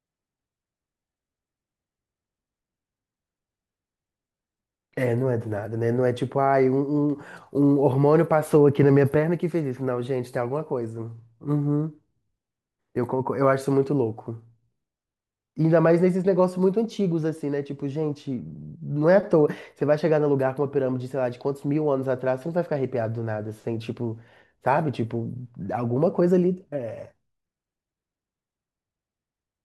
É, não é do nada, né? Não é tipo, ai, um, um, um hormônio passou aqui na minha perna que fez isso. Não, gente, tem alguma coisa. Uhum. Eu, conco- eu acho isso muito louco. E Ainda mais nesses negócios muito antigos, assim, né? Tipo, gente, não é à toa. Você vai chegar num lugar com uma pirâmide, sei lá, de quantos mil anos atrás, você não vai ficar arrepiado do nada, assim, tipo, sabe? Tipo, alguma coisa ali. é.